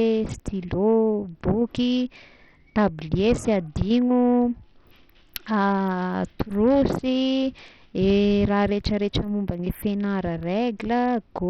stylo, boky, tablier sy adino trousse-y, e raha retraretra momba ny fiagnarana régle,